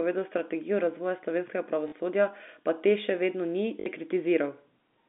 napovedal strategijo razvoja slovenskega pravosodja, pa te še vedno ni, je kritiziral.